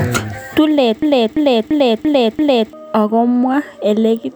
tulet akoipwa alekitit